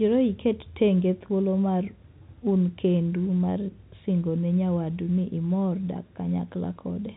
iket tenge thuolo ma un kendu mar singone nyawadu ni imor dak kanyakla kode.